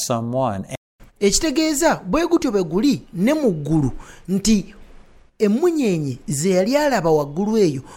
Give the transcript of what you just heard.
someone ekitegeeza bwe gutyo bwe guli ne mu ggulu nti emmunyeenye ze yali alaba waggulu eyo